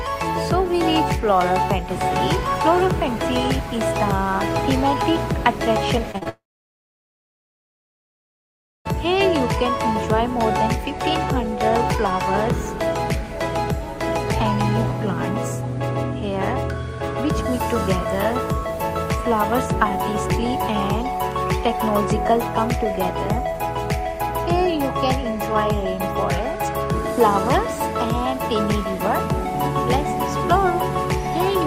so we reach floral fantasy floral fantasy is the thematic attraction at here you can enjoy more than 1500 flowers plants here which meet together flowers artistry and technological come together here you can enjoy rainforest flowers and tiny river let's explore here